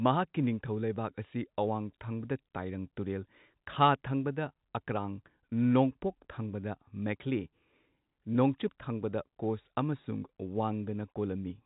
ꯃꯍꯥꯛꯀꯤ ꯅꯤꯡꯊꯧ ꯂꯩꯕꯥꯛ ꯑꯁꯤ ꯑꯋꯥꯡ ꯊꯪꯕꯗ ꯇꯥꯢꯔꯪ ꯇꯨꯔꯦꯜ, ꯈꯥ ꯊꯪꯕꯗ ꯑꯀꯔꯥꯡ, ꯅꯣꯡꯄꯣꯛ ꯊꯪꯕꯗ ꯃꯦꯈꯥꯂꯤ, ꯅꯣꯡꯆꯨꯞ ꯊꯪꯕꯗ ꯀꯣꯆ ꯑꯃꯁꯨꯡ ꯋꯪꯒꯥꯅ ꯀꯣꯜꯂꯝꯃꯤ꯫